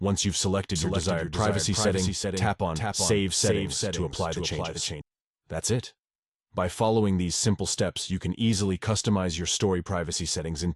Once you've selected your desired privacy setting, tap on Save Settings to apply the changes. That's it. By following these simple steps, you can easily customize your story privacy settings in